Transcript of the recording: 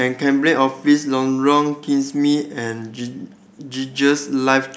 and Cabinet Office Lorong Kismis and Jesus Live